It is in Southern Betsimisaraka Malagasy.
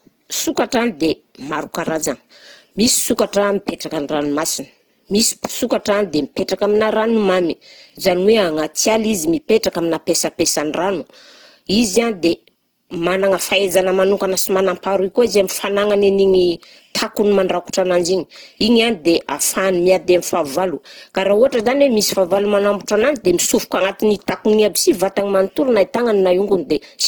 sokatra de maro karazagna, misy sokatra mipetraka an-dranomasina, misy p- sokatra de mipetraka aminà ranomamy, izany hoe agnaty ala izy mipetraka aminà pesapesan-drano, izy a dia managna fahaizana manokana sy manam-paharoy koa izy amin'ny fanagnany an'igny takony mandrakotra ananjy igny, igny a dia ahafahany miady am'fahavalo ka raha ohatra zany hoe misy fahavalo manambotra ananjy dia misofoka agnatin'ny takony igny aby si vatagny manontolo na i tagnany na i ongony dia sy